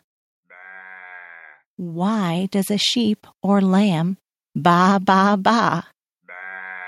Why does a sheep or lamb ba ba ba?